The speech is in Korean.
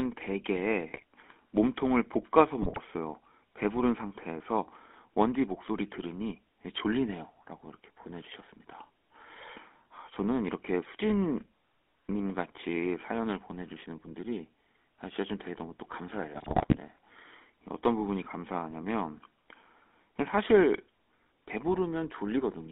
대게에 몸통을 볶아서 먹었어요. 배부른 상태에서 원디 목소리 들으니 졸리네요. 라고 이렇게 보내주셨습니다. 아, 저는 이렇게 수진 님 같이 사연을 보내주시는 분들이 아, 진짜 좀 되게 너무 또 감사해요. 네. 어떤 부분이 감사하냐면 사실 배부르면 졸리거든요.